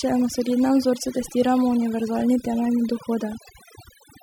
če na solidnem vzorcu testiramo univerzalni temeljni dohodek.